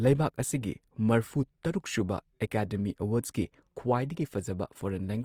ꯂꯩꯕꯥꯛ ꯑꯁꯤꯒꯤ ꯃꯔꯐꯨ ꯇꯔꯨꯛꯁꯨꯕ ꯑꯦꯀꯥꯗꯦꯃꯤ ꯑꯦꯋꯥꯔ꯭ꯗꯁꯒꯤ ꯈ꯭ꯋꯥꯏꯗꯒꯤ ꯐꯖꯕ ꯐꯣꯔꯦꯟ